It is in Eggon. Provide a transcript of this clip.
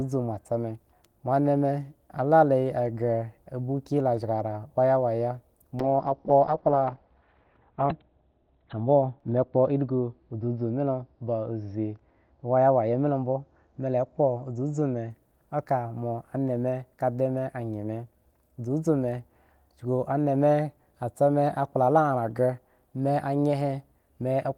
zuzu mo semi ma anan la gre buk shga ara waza waga ma kpo yakpla bmo m gakplaze waya waga bmo mi la kpo zuzu mi ka mo ananmi la anda mi za mi za mi ananmi as mi akpla